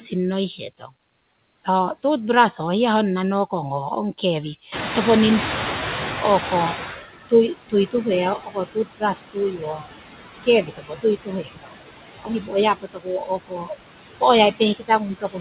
rinsing ngoihetong, ho tooth brush ho hiya honna ngokong kewi toponing tuituhe ongi po'yai pehkitangun toku